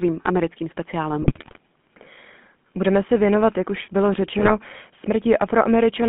takovým americkým speciálem. Budeme se věnovat, jak už bylo řečeno, smrti afroameričana